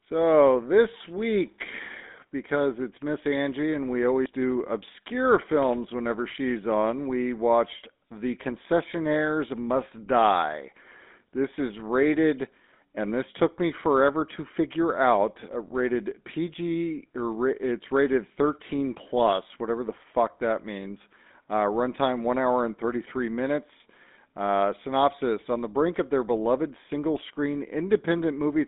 So, this week because it's Miss Angie and we always do obscure films whenever she's on. We watched The Concessionaires Must Die. This is rated, and this took me forever to figure out, uh, rated PG, or it's rated 13 plus, whatever the fuck that means. Uh, runtime one hour and 33 minutes. Uh, synopsis On the brink of their beloved single screen independent movie